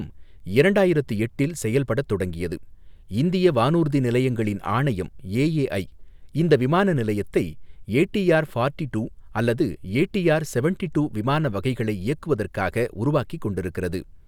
இரண்டாயிரத்து எட்டில் செயல்படத் தொடங்கியது இந்திய வானூர்தி நிலையங்களின் ஆணையம் ஏஏஐ இந்த விமான நிலையத்தை ஏடிஆர் ஃபார்ட்டி டூ அல்லது ஏடிஆர் செவண்டி டூ விமான வகைகளை இயக்குவதற்காக உருவாக்கிக் கொண்டிருக்கிறது.